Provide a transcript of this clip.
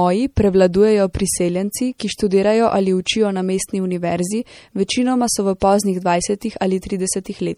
moji prevladujejo priseljenci, ki študirajo ali učijo na mestni univerzi, večinoma so v poznih dvajsetih ali tridesetih